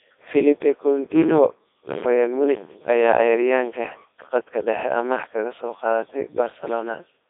Philippe Coutinho: Bayern Munich ayaa ciyaaryahanka khadka dhexe amaah kaga soo qaadatay Barcelona